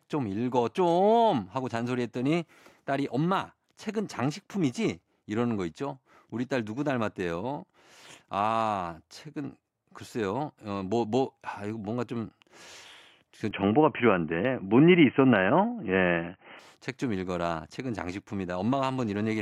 좀 읽어 좀 하고 잔소리했더니 딸이 엄마 책은 장식품이지 이러는 거 있죠. 우리 딸 누구 닮았대요? 아 책은 글쎄요. 뭐뭐 어, 뭐, 뭐, 아, 이거 뭔가 좀 정보가 필요한데 뭔 일이 있었나요? 예. 책좀 읽어라. 책은 장식품이다. 엄마가 한 번 이런 얘기를